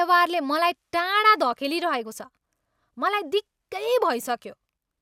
व्यवहारले मलाई टाढा धकेलिरहेको छ। मलाई दिक्कै भइसकेँ